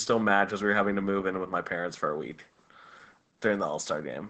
still mad because we were having to move in with my parents for a week during the All Star game.